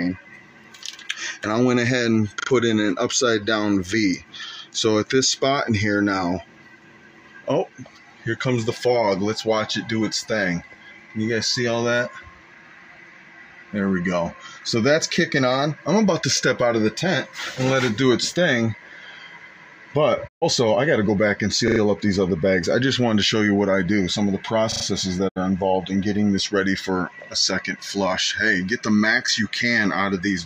and I went ahead and put in an upside down V. So at this spot in here now, oh, here comes the fog. Let's watch it do its thing. Can you guys see all that? There we go. So that's kicking on. I'm about to step out of the tent and let it do its thing. But also, I got to go back and seal up these other bags. I just wanted to show you what I do, some of the processes that are involved in getting this ready for a second flush. Hey, get the max you can out of these